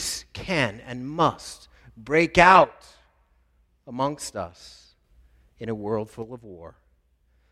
can and must break out amongst us in a world full of war.